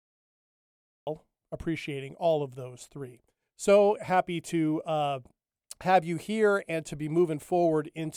while appreciating all of those three. So happy to uh, have you here and to be moving forward